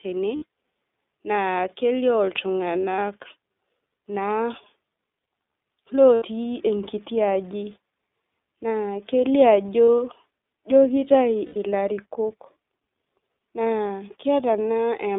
tene na kelio ltunganak na lotii enkiti aji na kelio ajo na keeta